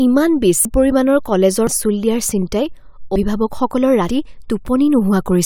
ইমান বেছি পৰিমাণৰ কলেজৰ মাচুল দিয়াৰ চিন্তাই অভিভাৱকসকলৰ ৰাতি টোপনি নোহাৱা